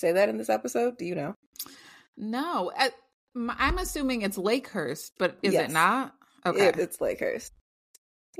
say that in this episode? Do you know? No, I, am assuming it's Lakehurst, but is yes. it not? Okay, it, it's Lakehurst.